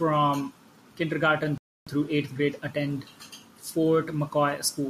from kindergarten through eighth grade attend Fort McCoy School.